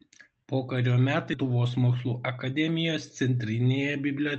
Pokario metais Lietuvos mokslų akademijos Centrinėje